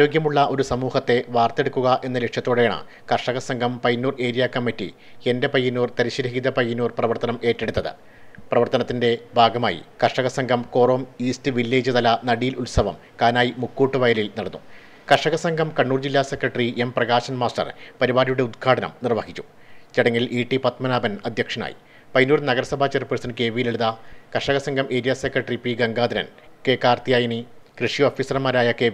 ആരോഗ്യമുള്ള ഒരു സമൂഹത്തെ വാർത്തെടുക്കുക എന്ന ലക്ഷ്യത്തോടെയാണ് കർഷക സംഘം പയ്യന്നൂർ ഏരിയ കമ്മിറ്റി എന്റെ പയ്യന്നൂർ തരിശുരഹിത പയ്യന്നൂർ പ്രവർത്തനം ഏറ്റെടുത്തത് പ്രവർത്തനത്തിന്റെ ഭാഗമായി കർഷക സംഘം കോറോം ഈസ്റ്റ് വില്ലേജ് തല നടീൽ ഉത്സവം കാനായി മുക്കൂട്ടുവയലിൽ നടന്നു കർഷക സംഘം കണ്ണൂർ ജില്ലാ സെക്രട്ടറി എം പ്രകാശൻ മാസ്റ്റർ പരിപാടിയുടെ ഉദ്ഘാടനം നിർവഹിച്ചു ചടങ്ങിൽ ഇ ടി പത്മനാഭൻ അധ്യക്ഷനായി പൈനൂർ നഗരസഭാ chairperson K V Lalitha Karshaka Sangham area secretary P Gangadharan K Karthiyayini കൃഷി ഓഫീസർമാരായ കെ